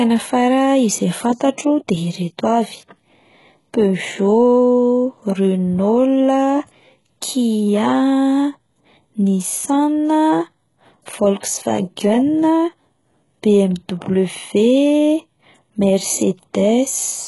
fiara izay fantatro de ireto avy: Peugeot, Renault a, Kia, Nissan a, Volkswagen a, BMW, Mercedes.